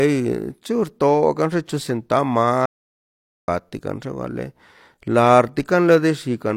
tchux togax xtzən taamá mniabogad tikan xewal ḻe ḻáartikan naꞌ de shikan